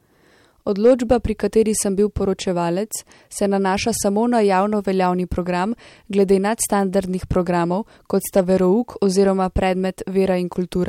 Odločba, pri kateri sem bil poročevalec, se nanaša samo na javnoveljavni program, glede nadstandardnih programov, kot sta verouk oziroma predmet vera in kultura,